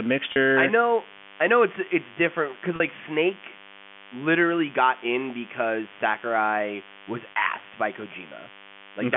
a mixture? I know, I know, it's it's different because like Snake literally got in because Sakurai was asked by Kojima. Like okay.